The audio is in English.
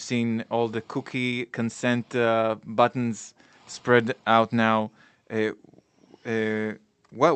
seen all the cookie consent uh, buttons spread out now. Uh, uh, what